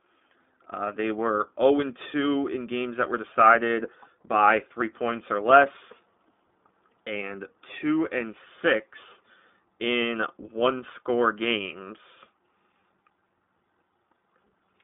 Uh, they were 0 2 in games that were decided by three points or less, and 2 and 6 in one score games,